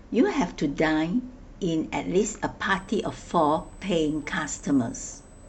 you have to dine in at least A party of four paying customers